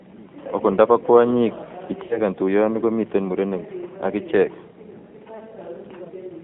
ogot nda po kwanyiik ichegen tuiyoni komiten mureniig agicheeg